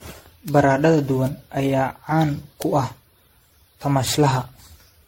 Baradhada duban ayaa caan ku ah tamashlaha.